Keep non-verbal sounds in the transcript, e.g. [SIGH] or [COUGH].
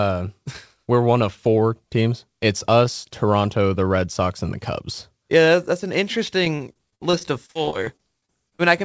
Uh, [LAUGHS] We're one of four teams. It's us, Toronto, the Red Sox, and the Cubs. Yeah, that's an interesting list of four. I mean, I can